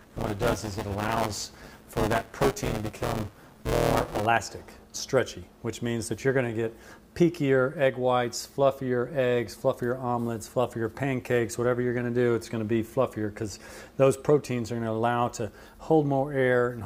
And what it does is it allows for that protein to become more elastic, stretchy, which means that you're going to get peakier egg whites, fluffier eggs, fluffier omelets, fluffier pancakes, whatever you're going to do, it's going to be fluffier because those proteins are going to allow to hold more air and